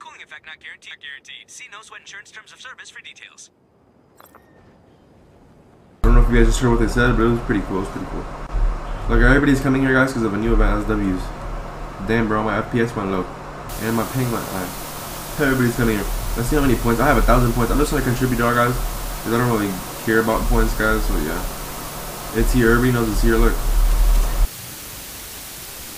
I don't know if you guys just heard what they said, but it was pretty cool. It was pretty cool. Look, everybody's coming here, guys, because of a new event, SWs. Damn, bro, my FPS went low, and my ping went high. Everybody's coming here. Let's see how many points. I have a thousand points. I'm just gonna contribute all guys, cause I don't really care about points, guys. So yeah, it's here. Everybody knows it's here. Look.